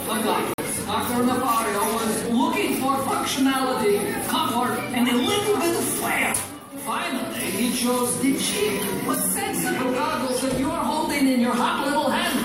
Dr. Nefario was looking for functionality, comfort, and a little bit of flair. Finally, he chose the cheap but sensible goggles that you are holding in your hot little